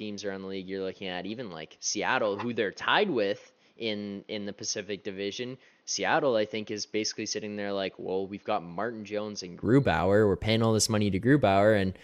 teams around the league. You're looking at even like Seattle, who they're tied with in in the Pacific Division. Seattle, I think, is basically sitting there like, well, we've got Martin Jones and Grubauer. We're paying all this money to Grubauer, and